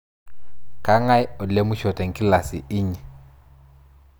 Kang'ae olemusho te inkilasi inyi?